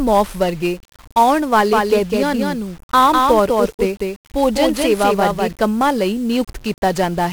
Abramoff ਵਰਗੇ ਆਉਣ ਵਾਲੇ ਕੈਦੀਆਂ ਨੂੰ ਆਮ ਤੌਰ ਉੱਤੇ ਭੋਜਨ ਸੇਵਾ ਵਰਗੇ ਕੰਮਾਂ ਲਈ ਨਿਯੁਕਤ ਕੀਤਾ ਜਾਂਦਾ